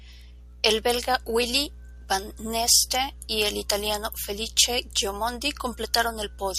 El belga Willy Van Neste y el italiano Felice Gimondi completaron el podio.